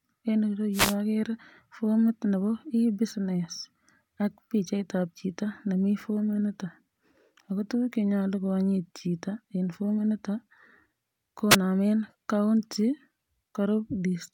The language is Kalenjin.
En ireyu akere fomit Nebo e-business AK bichait ab Chito nemi fomit niton akotuguk neyoche konyit Chito en formit niton konamen county, korub